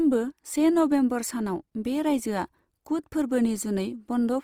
से नबेम्बर सानाव बे रायजोआ कुट फोरबोनि जुनै बन्द